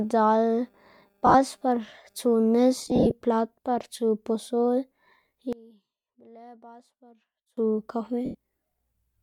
idzal bas par tsu nis y plat par tsu posol y be lë bas par tsu kafe.